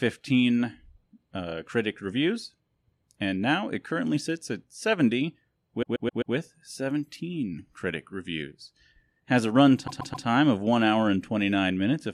15 uh, critic reviews, and now it currently sits at 70 with 17 critic reviews has a runtime of 1 hour and 29 minutes,